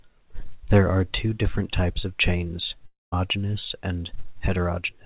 There are two different types of chains: homogeneous and heterogeneous.